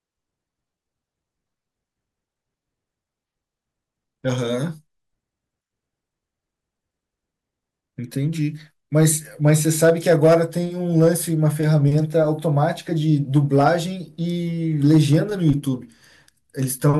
Aham. Entendi. Mas, mas você sabe que agora tem um lance, uma ferramenta automática de dublagem e legenda no YouTube. Eles